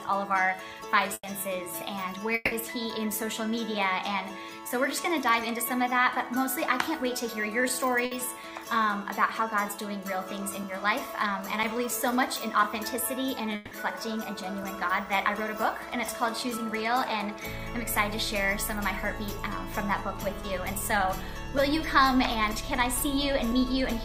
all of our five senses, and where is he in social media, and so we're just gonna dive into some of that, but mostly I can't wait to hear your stories um, about how God's doing real things in your life. Um, and I believe so much in authenticity and in reflecting a genuine God that I wrote a book and it's called Choosing Real. And I'm excited to share some of my heartbeat um, from that book with you. And so will you come and can I see you and meet you and